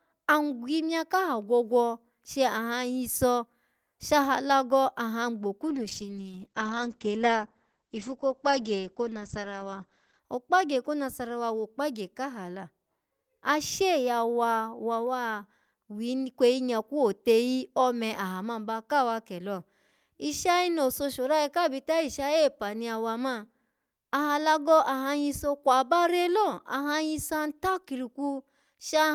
an gwimya kaha gwogwo shi ahan yiso shaha alago aha an gbokunu shini ahan kela ifu kokpagye ko nasarawa. Okpagye ko nasarawa wokpagye kahala ashe yawa wawa wikweyi nyakwu oteyi ome aha man ba kawa kelo ishayi no owuso shorayi ka bita, ishayi epa ni yawa man aha alago an nyiso kwaba rela, an yiso an takurku shan